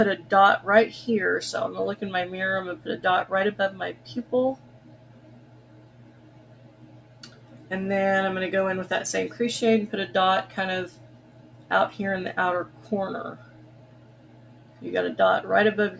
a dot right here. So I'm gonna look in my mirror, I'm gonna put a dot right above my pupil. And then I'm gonna go in with that same crease shade and put a dot kind of out here in the outer corner. You got a dot right above